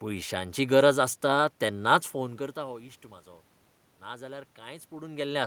पयशांची गरज आसता तेन्नाच फोन करता हो इश्ट म्हाजो, नाजाल्यार कांयच पडून गेल्लें आसना